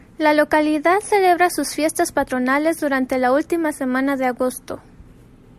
La localidad celebra sus fiestas patronales durante la última semana de agosto.